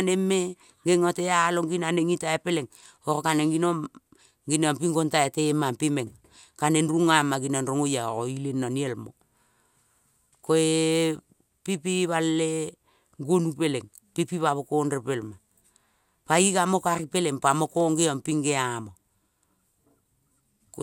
nanengme, npe ngotealong nginaneng itai peleng orokeineng ginong genioping gonglai temampe mengea. Ka neng rungama geniong rong oiao ileng no niel mo. Ko pepemale gonu peleng pepi pa mokong repelma. Pa igo mo kan peleng pamo kong gea mo ko